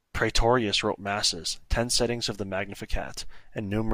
Praetorius wrote masses, ten settings of the Magnificat, and numerous